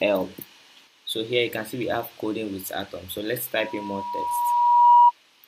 l so here you can see we have coding with atom so let's type in more text